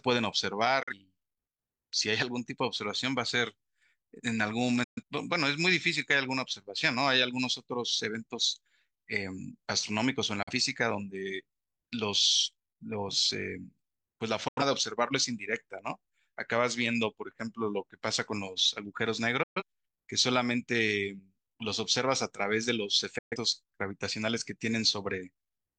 pueden observar y si hay algún tipo de observación va a ser en algún momento, bueno, es muy difícil que haya alguna observación, ¿no? Hay algunos otros eventos eh, astronómicos o en la física donde los, los, eh, pues la forma de observarlo es indirecta, ¿no? Acabas viendo, por ejemplo, lo que pasa con los agujeros negros, que solamente los observas a través de los efectos gravitacionales que tienen sobre,